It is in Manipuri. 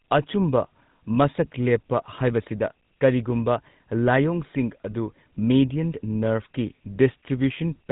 ꯑꯆꯨꯝꯕ ꯃꯁꯛ ꯂꯦꯞꯄ ꯍꯥꯢꯕꯁꯤꯗ ꯀꯔꯤꯒꯨꯝꯕ ꯂꯥꯏꯑꯣꯡꯁꯤꯡ ꯑꯗꯨ ꯃꯦꯗ꯭ꯌꯟ ꯅꯔ꯭ꯚꯀꯤ ꯗꯤꯁꯇ꯭ꯔꯤꯕ꯭ꯌꯨꯁꯟ